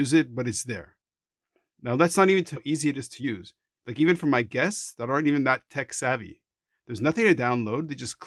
use it, but it's there. Now, that's not even to easy it is to use. Like, even for my guests that aren't even that tech savvy, there's nothing to download. They just